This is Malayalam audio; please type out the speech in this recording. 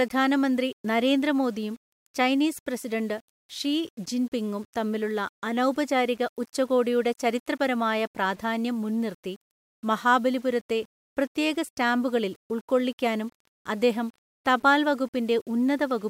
പ്രധാനമന്ത്രി നരേന്ദ്ര മോദിയുംചൈനീസ് പ്രസിഡന്റ് ഷി ജിന്പിങ്ങും തമ്മിലുള്ള അനൗപചാരിക ഉച്ചകോടിയുടെചരിത്രപരമായ പ്രാധാന്യം മുന്‍നിര്‍ത്തി മഹാബലിപുരത്തെ പ്രത്യേക സ്റ്റാമ്പുകളില്‍ ഉള്‍ക്കൊള്ളിക്കാനും അദ്ദേഹം തപാല്‍ വകുപ്പിന്റെ ഉന്നതവകുപ്പിന്